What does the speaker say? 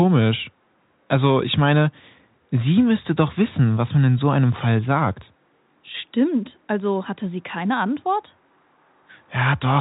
komisch. Also ich meine, sie müsste doch wissen, was man in so einem Fall sagt. Stimmt, also hatte sie keine Antwort? Ja, doch,